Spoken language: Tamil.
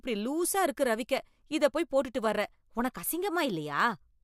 இப்படி லூசா இருக்கு ரவிக்கெ. இதப் போய் போட்டுட்டு வர்றே. உனக்கு அசிங்கமா இல்லையா?!